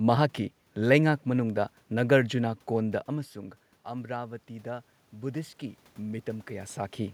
ꯃꯍꯥꯛꯀꯤ ꯂꯩꯉꯥꯛ ꯃꯅꯨꯡꯗ ꯅꯒꯔꯖꯨꯅꯀꯣꯟꯗ ꯑꯃꯁꯨꯡ ꯑꯃꯔꯚꯇꯤꯗ ꯕꯨꯙꯤꯁꯠꯀꯤ ꯃꯤꯇꯝ ꯀꯌꯥ ꯁꯥꯈꯤ꯫